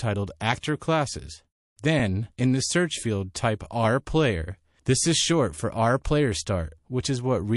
titled Actor Classes. Then, in the search field, type R Player this is short for R player start, which is what